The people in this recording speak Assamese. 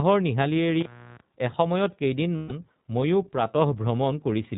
এলাহৰ নিহালি এৰি এসময়ত কেইদিনমান ময়ো প্ৰাতঃভ্ৰমণ কৰিছিলোঁ